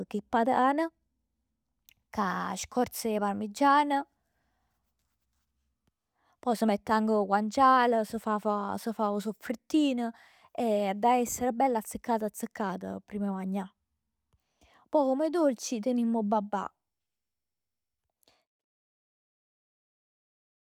cu 'e patan, cu 'a scorz 'e parmigian, pò s' mett anche 'o guanciale, s' fa, s' fa 'o soffrittin e adda essere bell azzeccat azzeccat primm 'e magnà. Pò come dolci tenimm 'o babà. Che è molto spugnoso, è imbevuto